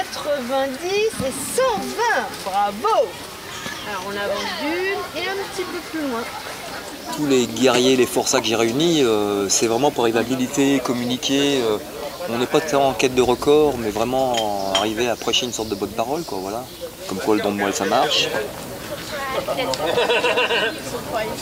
90 et 120 Bravo Alors on avance d'une et un petit peu plus loin. Tous les guerriers, les forçats que j'ai réunis, euh, c'est vraiment pour arriver à communiquer. on n'est pas tant en quête de record, mais vraiment arriver à prêcher une sorte de bonne parole, voilà. Comme quoi le don de moelle ça marche.